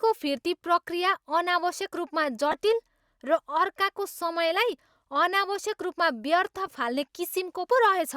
फिर्ती प्रक्रिया अनावश्यक रूपमा जटिल र अर्काको समयलाई अनावश्यक रूपमा व्यर्थ फाल्ने किसिमको पो रहेछ